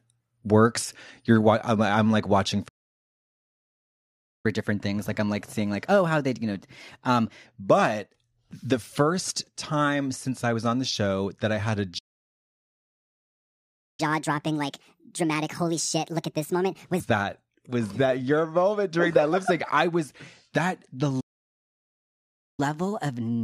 works, you're I'm, I'm, like watching for different things. Like I'm like seeing like oh how they you know, um, but the first time since I was on the show that I had a jaw dropping like dramatic holy shit look at this moment was that was that your moment during that lip sync. I was that the level of